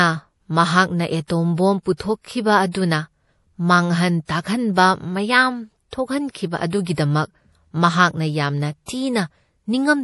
ꯃꯍꯥꯛꯅ atom bomb ꯄꯨꯊꯣꯛꯈꯤꯕ ꯑꯗꯨꯅ ꯃꯥꯡꯍꯟ ꯇꯥꯛꯍꯟꯕ ꯃꯌꯥꯝ ꯊꯣꯛꯍꯟꯈꯤꯕ ꯑꯗꯨꯒꯤꯗꯃꯛ ꯃꯍꯥꯛꯅ ꯌꯥꯝꯅ ꯊꯤꯅ ꯅꯤꯉꯝꯗꯕ